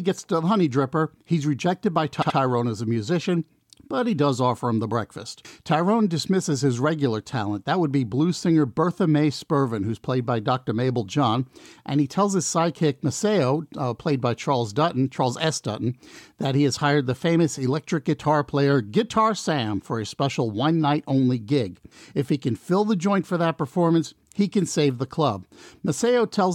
gets to the honey dripper, he's rejected by Tyrone as a musician but he does offer him the breakfast. Tyrone dismisses his regular talent. That would be blues singer Bertha Mae Spurvin, who's played by Dr. Mabel John, and he tells his sidekick Maceo, uh, played by Charles Dutton, Charles S. Dutton, that he has hired the famous electric guitar player Guitar Sam for a special one night only gig. If he can fill the joint for that performance, he can save the club. Maceo tells